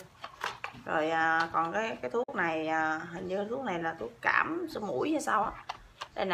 rồi à, còn cái cái thuốc này à, hình như thuốc này là thuốc cảm sổ mũi hay sao á đây nè